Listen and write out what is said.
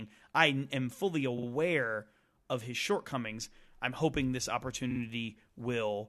"I am fully aware." of his shortcomings. I'm hoping this opportunity will